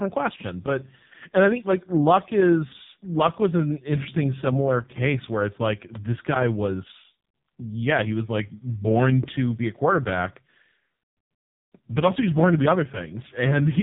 different question. But and I think like luck is luck was an interesting similar case where it's like this guy was yeah, he was like born to be a quarterback, but also he's born to be other things. And he,